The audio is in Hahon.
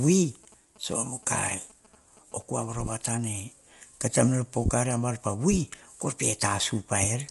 wi sovamukai okoa voro vata ne ka taim nor poka riaboar pawi pe tasu paer